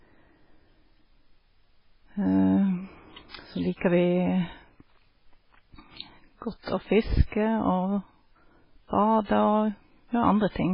Så liker vi godt å fiske og bade og gjøre andre ting.